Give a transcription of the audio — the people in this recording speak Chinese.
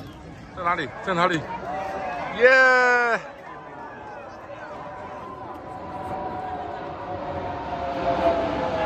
在哪里？在哪里？耶！